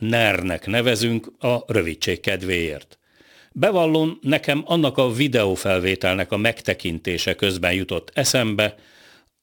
nernek nevezünk a rövidség kedvéért. Bevallom, nekem annak a videófelvételnek a megtekintése közben jutott eszembe,